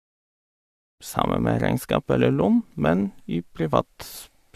Noe samme med regnskap eller lønn, men i privat